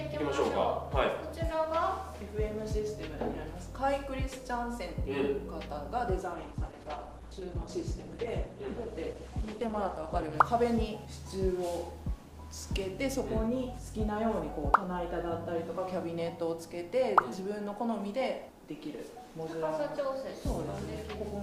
ましょうか、はい、こちらが FM システムになりますカイ・クリスチャンセンっていう方がデザインされた収納システムで、うん、こうやって見てもらうと分かるように壁に支柱をつけてそこに好きなようにこう棚板だったりとかキャビネットをつけて自分の好みでできるモジュラーそうでねここ